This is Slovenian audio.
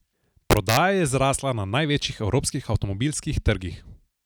Prodaja je zrasla na največjih evropskih avtomobilskih trgih.